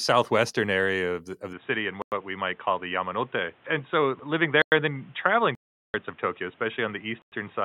southwestern area of the, of the city and what we might call the Yamanote. And so living there, then traveling parts of Tokyo, especially on the eastern side in the